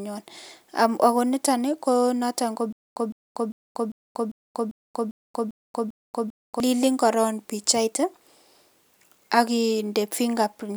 Ago niton ko kolilin korong' pichait oginde fingerprints